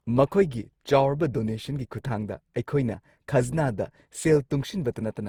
ꯃꯈꯣꯏꯒꯤ ꯆꯥꯎꯔꯕ ꯗꯣꯅꯦꯁꯟꯒꯤ ꯈꯨꯠꯊꯥꯡꯗ, ꯑꯩꯈꯣꯏꯅ ꯈꯥꯖꯅꯥꯗ ꯁꯦꯜ ꯇꯨꯡꯁꯤꯟꯕꯇ ꯅꯠꯇꯅ